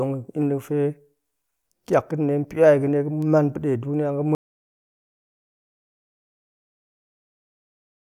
dong i inda̱ ga̱fe ƙiak ga̱n ɗe pia i ɗe ga̱ man pa̱ ɗe duniya ga̱